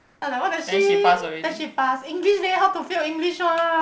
then I like !what the shit! then she passed English leh how to fail English one